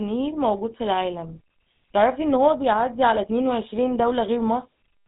نيل موجود في العالم تعرفي إن هو بيعدي على 22 دولة غير مصر